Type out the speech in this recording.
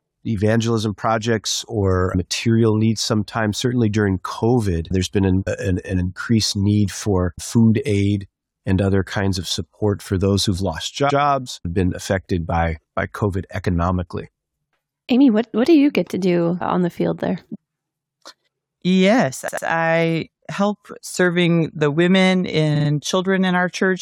evangelism projects or material needs sometimes. Certainly during COVID, there's been an, an, an, increased need for food aid and other kinds of support for those who've lost jobs, been affected by, by COVID economically. Aimee, what, what do you get to do on the field there? Yes, I help serving the women and children in our church